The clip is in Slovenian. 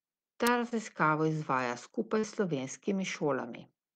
Ta raziskavo izvaja skupaj s slovenskimi šolami.